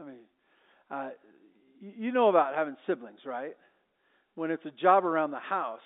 mean, Uh, you know about having siblings, right? When it's a job around the house,